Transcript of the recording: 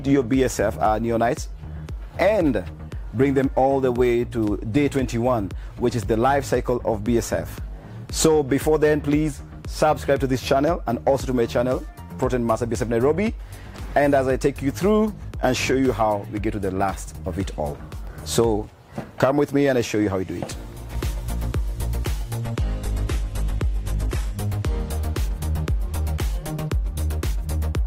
your BSF uh, neonates and bring them all the way to day 21, which is the life cycle of BSF. So before then, please subscribe to this channel and also to my channel, Protein Master BSF Nairobi. And as I take you through and show you how we get to the last of it all. So come with me and I show you how we do it.